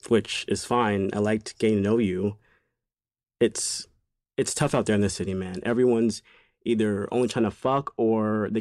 Which is fine. I like to gain to know you. It's it's tough out there in the city, man. Everyone's either only trying to fuck or they